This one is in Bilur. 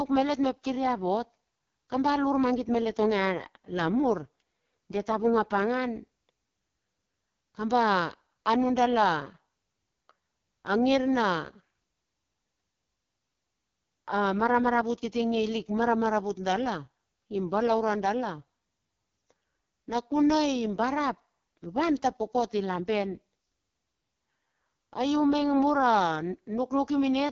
malet mep kir ia vot. kamba al urmagit malet onge alamur. dia ta vung apangan. Kamba nundala angir na, a maramaravat kiti ing i lik maramavavut dala, i balaure dala, na kuna imbarap, ivan tapokot i lamben. Ai u maing mur a nuknukim ininge